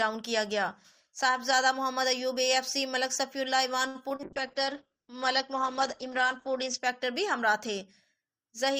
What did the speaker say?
किया गया साहबजादा मोहम्मद अयूब एएफसी मलक सफ़ीुल्ला इवान food inspector Malik Mohammad Imran food inspector भी हमरा थे जहीर